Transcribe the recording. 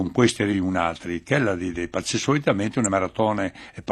un questo e arrivi un altro che è la idea perché solitamente una maratona è